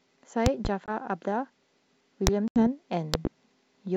Syed Jaafar Albar William Tan and